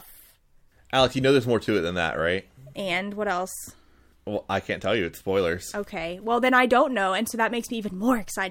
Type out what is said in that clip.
alex you know there's more to it than that right and what else well i can't tell you it's spoilers okay well then i don't know and so that makes me even more excited